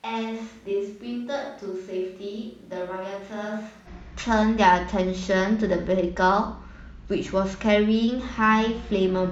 as they sprinted to safety the rioters turned their attention to the vehicle which was carrying high flammable